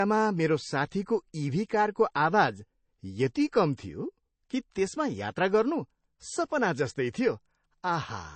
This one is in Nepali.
मेरो साथीको इभी कारको आवाज यति कम थियो कि त्यसमा यात्रा गर्नु सपना जस्तै थियो। आहा!